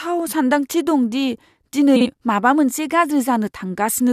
सान्दांथि दं दि दिनै माबा मोनसे गाज्रि जानो थांगासिनो